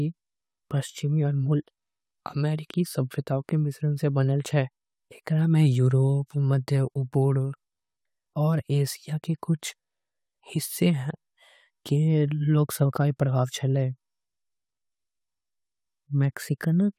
अमेरिकन संस्कृति। के मिश्रण से बने छे एकरा में मेक्सिकन।